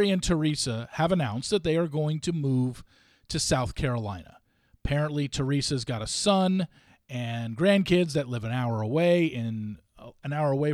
and Theresa have announced that they are going to move to South Carolina. Apparently, Theresa's got a son and grandkids that live an hour away in uh, an hour away